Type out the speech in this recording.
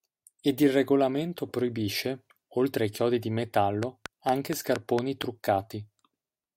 Ed il regolamento proibisce, oltre ai chiodi di metallo, anche scarponi "truccati".